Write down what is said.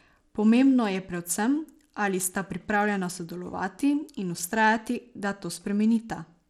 Pomembno je predvsem, ali sta pripravljena sodelovati in vztrajati, da to spremenita.